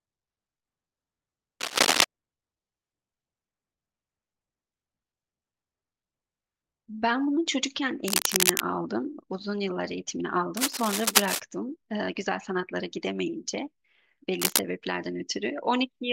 Ben bunun çocukken eğitimini aldım. Uzun yıllar eğitimini aldım. Sonra bıraktım. e, güzel sanatlara gidemeyince. belli sebeplerden ötürü. 12